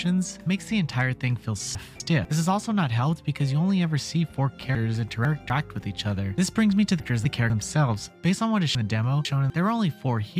emotions makes the entire thing feel stiff. This is also not helped because you only ever see four characters interact with each other. This brings me to the characters themselves. Based on what is shown in the demo, there are only four